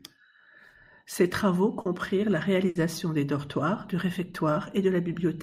Ces travaux comprirent la réalisation des dortoirs, du réfectoire et de la bibliothèque.